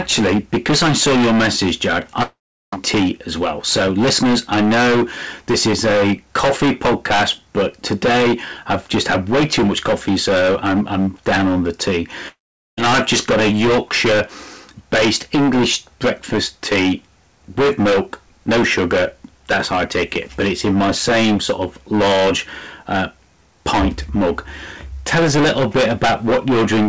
actually, because I saw your message, Jarod, I'm tea as well. So, listeners, I know this is a coffee podcast, but today I've just had way too much coffee, so I'm, I'm down on the tea. and I've just got a Yorkshire based English breakfast tea with milk, no sugar. That's how I take it. But it's in my same sort of large uh, pint mug. Tell us a little bit about what you're drinking,